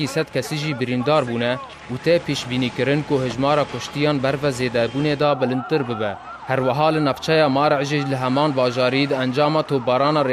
صد کسی جی بریندار بونه و ته پیش بینی کرن که هجمارا کشتیان بر و زیده بونه دا بلندتر ببه هەروەها لە نەفچەیە مارەعژێژ لە هەمان باژارید ئەنجامە تۆبارانە